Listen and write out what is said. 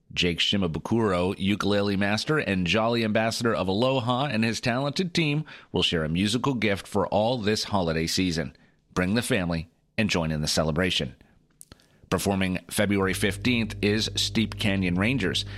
Jake Shimabukuro, ukulele master and jolly ambassador of Aloha, and his talented team will share a musical gift for all this holiday season. Bring the family and join in the celebration. Performing February 15th is Steep Canyon Rangers.